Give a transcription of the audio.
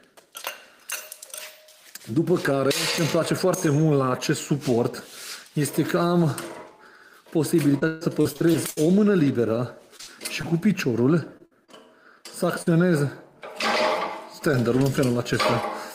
După care, ce îmi place foarte mult la acest suport, este că am posibilitatea să păstrez o mână liberă și cu piciorul să acționez standardul în felul acesta.